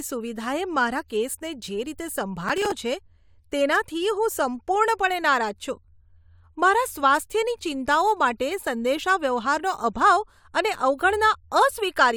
સુવિધાએ મારા કેસને જે રીતે સંભાળ્યો છે તેનાથી હું સંપૂર્ણપણે નારાજ છું. મારા સ્વાસ્થ્યની ચિંતાઓ માટે સંદેશાવ્યવહારનો અભાવ અને અવગણના અસ્વીકાર્ય